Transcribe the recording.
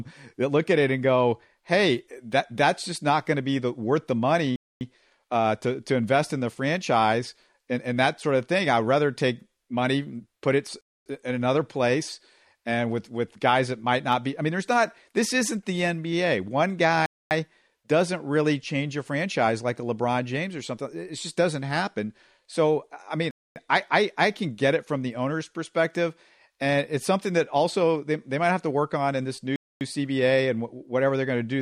that look at it and go, "Hey, that that's just not going to be the worth the money." Uh, to to invest in the franchise and, and that sort of thing. I'd rather take money, put it in another place, and with with guys that might not be. I mean, there's not. This isn't the NBA. One guy doesn't really change a franchise like a LeBron James or something. It just doesn't happen. So, I mean, I I, I can get it from the owner's perspective. And it's something that also they, they might have to work on in this new CBA and w- whatever they're going to do